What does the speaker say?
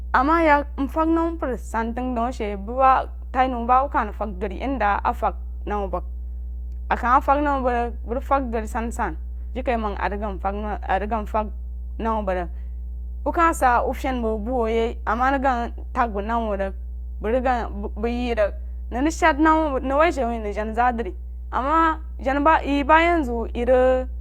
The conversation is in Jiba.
Ama yek məng fəng dzam mpər snn tang dəu a she bu wak tai nou ba wub ka rig fəng dori yed da a fəng nam bang a kah ma fang nam bəng rig bəng rig fung duri sansan jirikaiməng a rig gan fang rig gan nam bong rig wuh kah sa wuh fang bəng buwu yei ama rig gan tang bəng nam wuh rí bu rig gan bu ye rig nəmarig shan nama nəng wuh she nah janazaadri ama najani ba ye ba yenzu ye rig